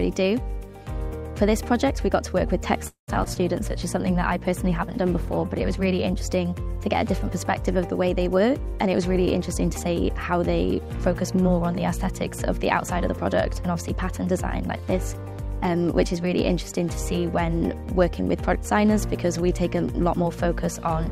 do. For this project, we got to work with textile students, which is something that I personally haven't done before, but it was really interesting to get a different perspective of the way they work. And it was really interesting to see how they focus more on the aesthetics of the outside of the product and obviously pattern design like this um, which is really interesting to see when working with product designers because we take a lot more focus on